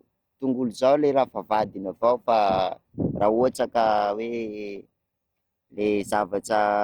tongolo zao ley raha efa vadiny avao raha ohatra ka hoe le zavatra